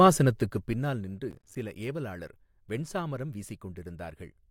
சிம்மாசனத்துக்குப் பின்னால் நின்று சில ஏவலாளர் வெண்சாமரம் வீசிக் கொண்டிருந்தார்கள்.